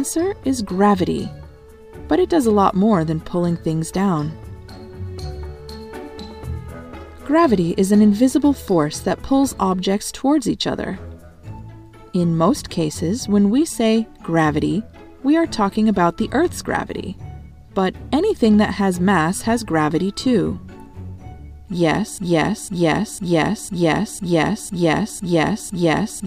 answer is gravity, but it does a lot more than pulling things down. Gravity is an invisible force that pulls objects towards each other. In most cases, when we say gravity, we are talking about the Earth's gravity. But anything that has mass has gravity too. Yes,